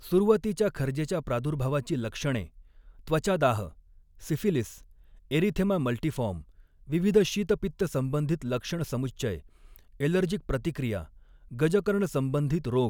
सुरुवातीच्या खरजेच्या प्रादुर्भावाची लक्षणे त्वचादाह, सिफिलीस, एरिथेमा मल्टीफॉर्म, विविध शीतपित्त संबंधित लक्षणसमुच्चय, ऍलर्जीक प्रतिक्रिया, गजकर्ण संबंधित रोग